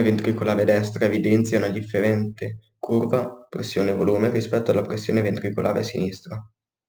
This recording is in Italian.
ventricolare destra evidenzia una differente curva pressione-volume rispetto alla pressione ventricolare sinistra.